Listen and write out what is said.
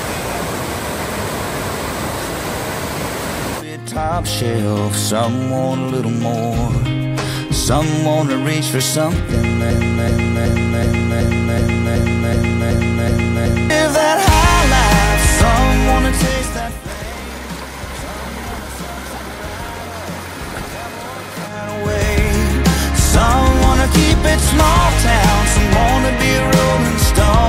top shelf, some want a little more. Some want to reach for something that live that high life, some wanna